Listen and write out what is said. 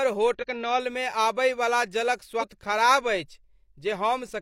होटलक नलमे आबय वला जलक स्वाद बहुत ख़राब अछि जे हम